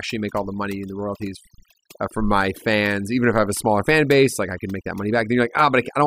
actually make all the money and the royalties uh, from my fans, even if I have a smaller fan base, like I can make that money back. Then you're like, ah, oh, but I, I don't